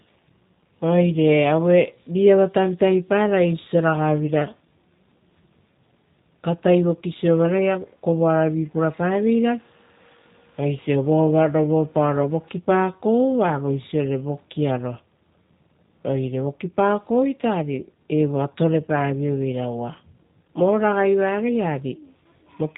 Oire auevi-iava tavitaviparai oisio osia ragavira katai voki siovaraia kovoaravi purapaveira, oisio vova rovopaoro vokipakou vavoisiore vokiaro. Oire vokipakou ari evoa torepavioveira uva vo ragaivaroia